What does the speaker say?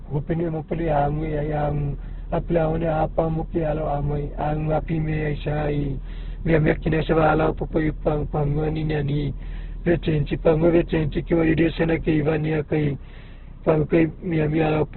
fekokopenimai aoma puo lai ague e'ai agu agoainagai apa mo ke amai agu apime'e aisai miamia kinai safa puo pagua niniani'i fe'changei pagua fe'changei keoma leaders gaina keifania kai paukai miamia alao